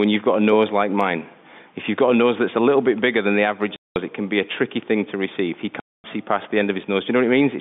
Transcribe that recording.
when you've got a nose like mine. If you've got a nose that's a little bit bigger than the average nose, it can be a tricky thing to receive. He can't see past the end of his nose. Do you know what it means? It's